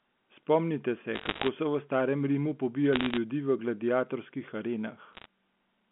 Spomnite se, kako so v starem Rimu pobijali ljudi v gladiatorskih arenah.